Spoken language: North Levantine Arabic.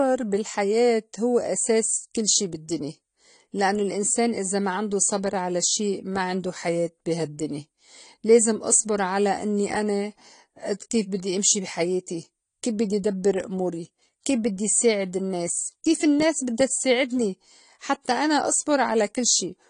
بالحياة هوّ أساس كل شي بالدّني لإنّو الإنسان إذا ما عندو صبر على شي ما عندو حياة بي هالدّني لازم أصبُر على إنّي أنا كيف بدّي إمشي بي حياتي، كيف بدّي دبّر أموري، كيف بدّي ساعد النّاس، كيف النّاس بدّا تساعدني، حتّى أنا أصبر على كل شي